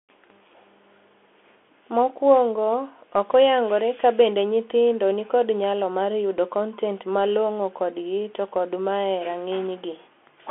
Mokuongo, ok oyangore ka bende nyithindo ni kod nyalo mar yudo kontent malong'o kodgi to kod mae e rang'ny gi.